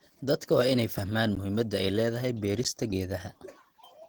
Dadka waa in ay fahmaan muhiimadda ay leedahay beerista geedaha.